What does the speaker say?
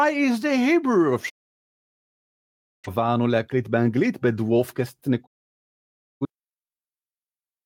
is the Hebrew of שעברנו להקליט באנגלית בדוורפקאסט.נט.